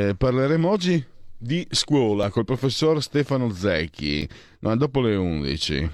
Eh, parleremo oggi di scuola col professor Stefano Zecchi, no, dopo le 11.